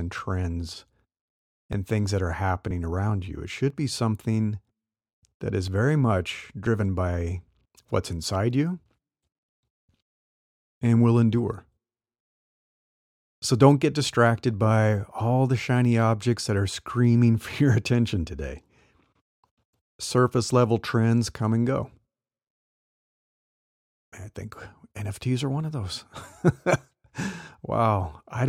and trends and things that are happening around you. It should be something that is very much driven by what's inside you and will endure. So don't get distracted by all the shiny objects that are screaming for your attention today. Surface level trends come and go. I think NFTs are one of those. wow, I